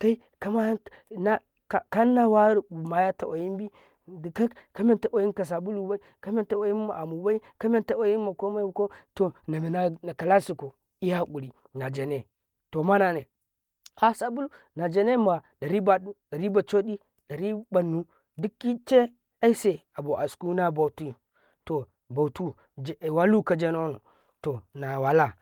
kunwatu ƙwayinbi kannata ƙwayin ka sabulu bai kanna to amubai kanna to kaminka na linaƃikau to kiyi kaqu najene to marana najene riba ribbalɗi ribaɗamu ɗi kece isai abu askuna boti walukajan wallo to